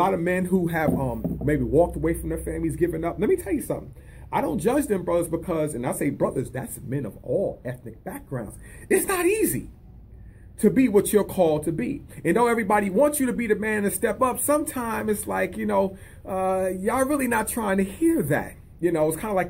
of men who have um maybe walked away from their families, given up. Let me tell you something. I don't judge them brothers because, and I say brothers, that's men of all ethnic backgrounds. It's not easy to be what you're called to be. And though everybody wants you to be the man to step up, sometimes it's like, you know, uh, y'all really not trying to hear that. You know, it's kind of like